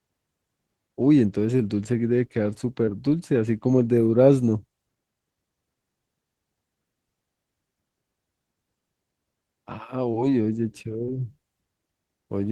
Uy, entonces el dulce aquí debe quedar súper dulce, así como el de durazno. Ah, oye, oye, chévere. Oye,